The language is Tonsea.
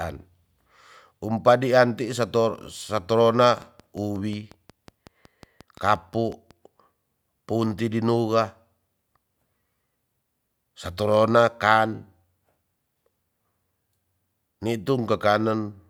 um padian tii sa tolona uwi kapu punti dinuga satorona kan nitu ngkekanen